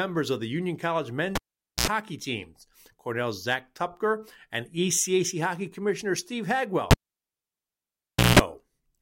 members of the Union College men's hockey teams Cornell's Zach Tupker, and ECAC Hockey Commissioner Steve Hagwell show.